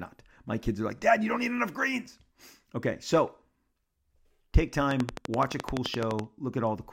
not. My kids are like, Dad, you don't eat enough greens. Okay, so take time, watch a cool show, look at all the